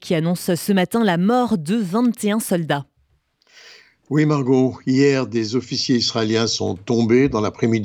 qui annonce ce matin la mort de 21 soldats. Oui Margot, hier des officiers israéliens sont tombés dans l'après-midi